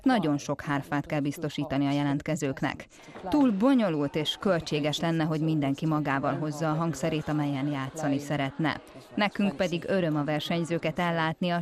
nagyon sok hárfát kell biztosítani a jelentkezőknek. Túl bonyolult és költséges lenne, hogy mindenki magával hozza a hangszerét, amelyen játszani szeretne. Nekünk pedig öröm a versenyzőket ellátni a